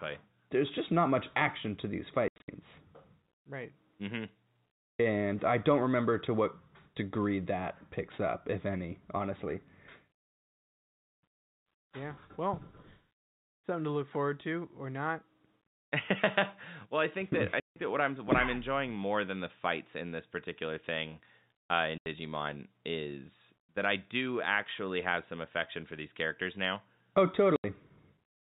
There's just not much action to these fight scenes. Right. hmm And I don't remember to what degree that picks up, if any, honestly. Yeah. Well, something to look forward to or not. well, I think that I that what I'm what I'm enjoying more than the fights in this particular thing uh, in Digimon is that I do actually have some affection for these characters now. Oh, totally.